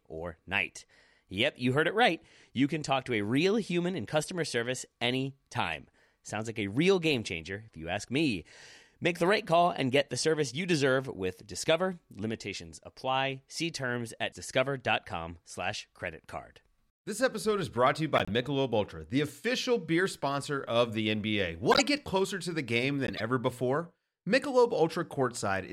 or night. Yep, you heard it right. You can talk to a real human in customer service anytime. Sounds like a real game changer, if you ask me. Make the right call and get the service you deserve with Discover. Limitations apply. See terms at discover.com/slash credit card. This episode is brought to you by Michelob Ultra, the official beer sponsor of the NBA. Want to get closer to the game than ever before? Michelob Ultra Courtside